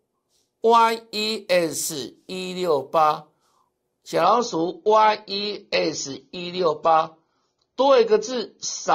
yes 一六八，小老鼠 yes 一六八，多一个字少